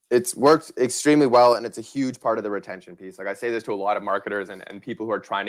It's worked extremely well, and it's a huge part of the retention piece. Like I say this to a lot of marketers and, and people who are trying to